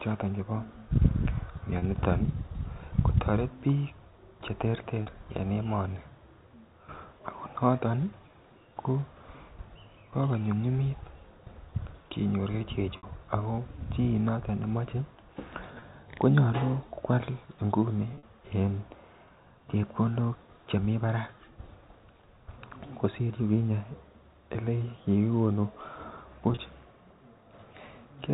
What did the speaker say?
choton chebo mioni niton kotoret biik che terter en emoni ako noton ko kokonyumnyumit kenyor kerichek chu ako chi noton nemoche ko nyoluu kwal ngunii en chepkondok chemii barak kosir yukinye ele kikigonu buch.